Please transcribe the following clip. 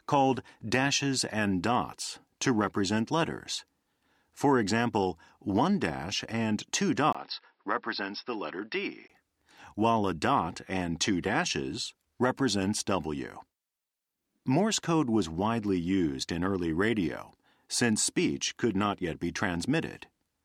called dashes and dots, to represent letters. For example, one dash and two dots represents the letter D, while a dot and two dashes represents W. Morse code was widely used in early radio since speech could not yet be transmitted.